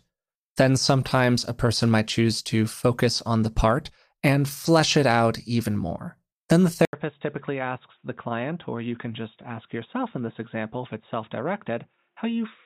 then sometimes a person might choose to focus on the part and flesh it out even more. Then the therapist typically asks the client, or you can just ask yourself in this example if it's self directed, how you